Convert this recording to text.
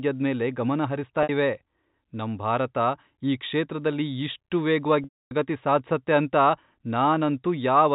ಆರೋಗ್ಯದ್ಮೇಲೆ ಗಮನ ಹರಿಸ್ತಾ ಇವೆ! ನಮ್ ಭಾರತ ಈ ಕ್ಷೇತ್ರದಲ್ಲಿ ಇಷ್ಟು ವೇಗ್ವಾಗಿ ಪ್ರಗತಿ ಸಾಧ್ಸತ್ತೆ ಅಂತ ನಾನಂತೂ ಯಾವತ್ತೂ